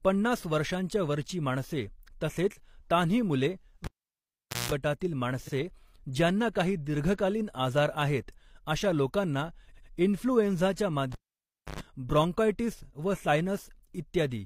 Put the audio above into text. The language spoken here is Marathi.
पन्नास वर्षांच्या वरची माणसे तसेच तान्ही मुले वयोगटातील माणसे ज्यांना काही दीर्घकालीन आजार आहेत अश्या लोकांना इन्फ्लुएंझाच्या माध्यमातून ब्रॉङ्कायटिस व सायनस् इ.